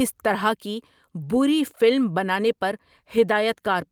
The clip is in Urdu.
اس طرح کی بری فلم بنانے پر ہدایت کار